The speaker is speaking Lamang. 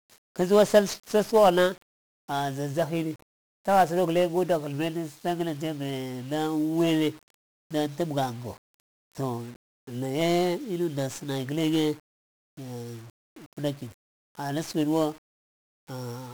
kadzuwa səkwoghna ah dzas-dza hini təgha ɓəɗok guleŋ gu ghəzl meɗ sləŋgne dzebe daŋ wene təbga ŋgo to naye innun-nda sənay guleŋe, ha laskwiɗwo